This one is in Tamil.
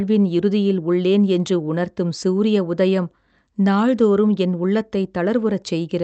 வாழ்வின் இறுதியில் உள்ளேன் என்று உணர்த்தும் சூரிய உதயம் நாள்தோறும் என் உள்ளத்தை தளர்வுறச் செய்கிறது.